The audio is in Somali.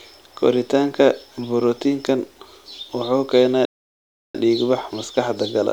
Koritaanka borotiinkan wuxuu keenaa dhiigbax maskaxda gala.